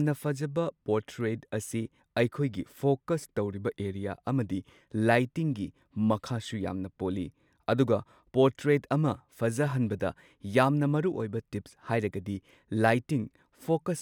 ꯐꯖꯕ ꯄꯣꯔꯇ꯭ꯔꯦꯠ ꯑꯁꯤ ꯑꯩꯈꯣꯏꯒꯤ ꯐꯣꯀꯁ ꯇꯧꯔꯤꯕ ꯑꯦꯔꯤꯌꯥ ꯑꯃꯗꯤ ꯂꯥꯏꯇꯤꯡꯒꯤ ꯃꯈꯥꯁꯨ ꯌꯥꯝꯅ ꯄꯣꯜꯂꯤ ꯑꯗꯨꯒ ꯄꯣꯔꯇ꯭ꯔꯦꯠ ꯑꯃ ꯐꯖꯍꯟꯕꯗ ꯌꯥꯝꯅ ꯃꯔꯨꯑꯣꯏꯕ ꯇꯤꯞꯁ ꯍꯥꯏꯔꯒꯗꯤ ꯂꯥꯏꯇꯤꯡ ꯐꯣꯀꯁ